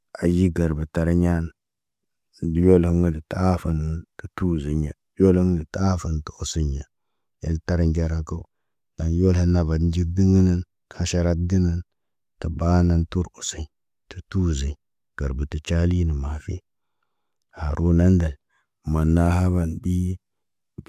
Ayi garba tariɲa, diyol hamana ta aafən, ka tuuzeɲa, yoloŋg nə aafən kə osiɲa. Yen tara nɟarako, ɗaŋg yohel bad ɟidiŋg nəŋg, kaʃarad gina. Tabaa nan tur oseɲ, tatuze, garbata caalina maafi. Haaruna nandal, maana haban ɗi.